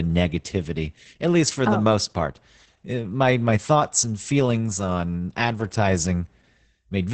in negativity, at least for oh. the most part. Uh, my my thoughts and feelings on advertising made